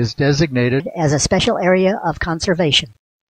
is designated as a Special Area of Conservation.